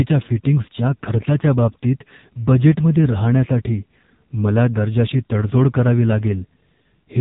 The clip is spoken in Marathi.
फिटिंग्जच्या खर्चाच्या बाबतीत बजेटमध्ये राहण्यासाठी मला दर्जाशी तडजोड करावी लागेल